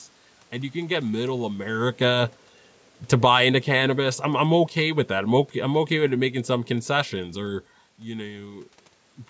and you can get middle america to buy into cannabis, I'm I'm okay with that. I'm okay I'm okay with making some concessions or you know